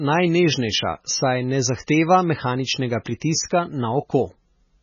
najnežnejša, saj ne zahteva mehaničnega pritiska na oko.